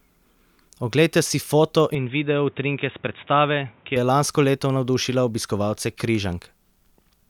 Oglejte si foto in video utrinke s predstave, ki je lansko leto navdušila obiskovalce Križank.